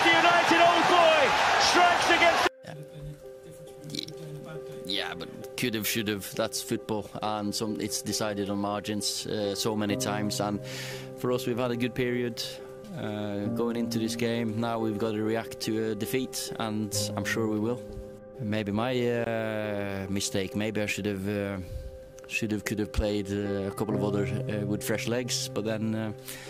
United old boy strikes against... Yeah, but could have, should have. That's football, and some, it's decided on margins uh, so many times. And for us, we've had a good period. Uh, going into this game now we've got to react to a defeat and I'm sure we will. Maybe my uh, mistake, maybe I should have uh, should have could have played uh, a couple of other uh, with fresh legs but then uh,